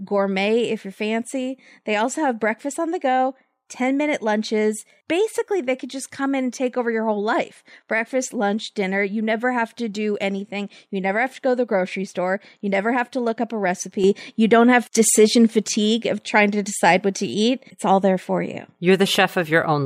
gourmet if you're fancy. They also have breakfast on the go, 10 minute lunches. Basically, they could just come in and take over your whole life breakfast, lunch, dinner. You never have to do anything. You never have to go to the grocery store. You never have to look up a recipe. You don't have decision fatigue of trying to decide what to eat. It's all there for you. You're the chef of your own